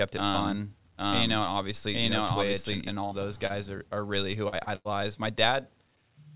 kept it fun. Um, and, you know, obviously, you know, Twitch and, and all those guys are, are really who I idolize. My dad,